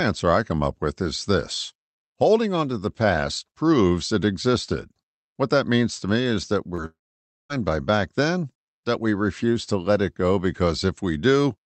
answer I come up with is this holding on to the past proves it existed. What that means to me is that we're defined by back then that we refuse to let it go because if we do,